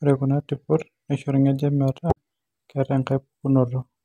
ore kuna tipot neisho orngejep metaa keeta enkae pukunoto